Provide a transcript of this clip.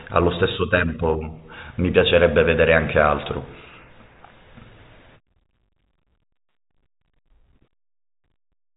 allo stesso tempo mi piacerebbe vedere anche altro.